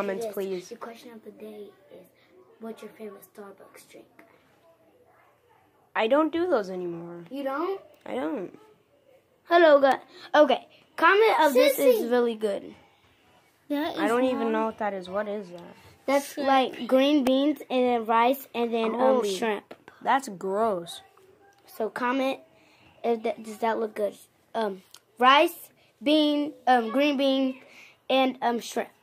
comments, please? The question of the day is, what's your favorite Starbucks drink? I don't do those anymore. You don't? I don't. Hello, guys. Okay, comment of Sissy. this is really good. That is I don't even know what that is. What is that? That's shrimp. like green beans and then rice and then um, shrimp. That's gross. So comment if that, does that look good? Um, rice, bean, um, green bean, and um, shrimp.